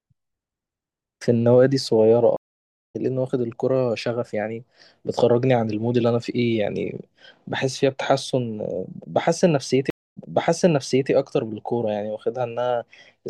في النوادي الصغيرة اه لأنه واخد الكرة شغف يعني بتخرجني عن المود اللي أنا فيه يعني بحس فيها بتحسن بحسن نفسيتي أكتر بالكورة يعني واخدها إنها